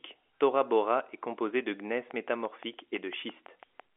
Tora Bora est composé de gneiss metamorphique et de schiste.